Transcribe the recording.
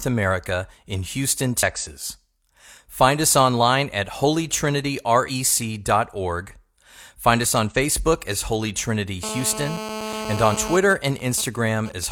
America in Houston, Texas. Find us online at holytrinityrec.org. Find us on Facebook as Holy Trinity Houston and on Twitter and Instagram as